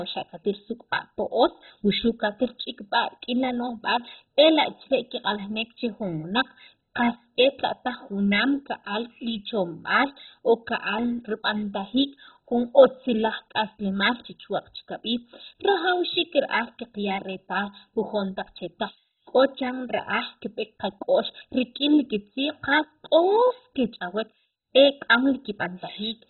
o xa' katrisukb'a' pi otz wuxu' katrich'ikb'a' rik'in ano'jb'al ela' chire kiq'aljinek che jun wunaq qast et la' taj junaam ka'al ichomb'al o ka'al jun otzlaj k'aslemaal chi chuwa'q che kab'iij rajawxiik ra'aj qaya' retaal jujon taq chetaq k'o chiran ra'aj kib'eek qak'o'x rik'in qatziij qas q'os kech'awek e k'an kib'antajiik